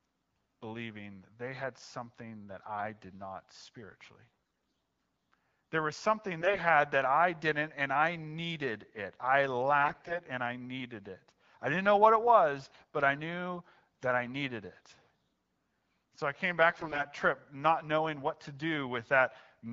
believing they had something that I did not spiritually. There was something they had that I didn't, and I needed it. I lacked it, and I needed it. I didn't know what it was, but I knew that I needed it. So I came back from that trip not knowing what to do with that